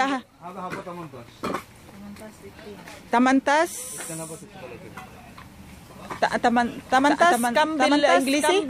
taman tas? Taman tas itu. Taman tas. Tak taman kambil Inggris sih?